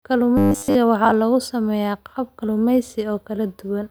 Kalluumeysiga waxaa lagu sameeyaa qalab kalluumeysi oo kala duwan.